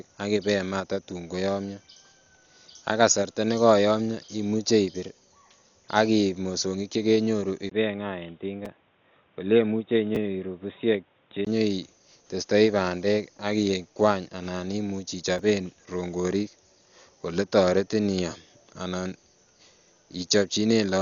ak ibe maa kotatun koyomyo. Ak kasarta nekoyomyo imuche ibir ak iib mosong'ik chekenyoru ibeng'aa en tinga olemuche inyoru busiek chenyoitestoi bandek ak ikwany anan ichoben rongorik oletoretin iam anan ih ichopchinen look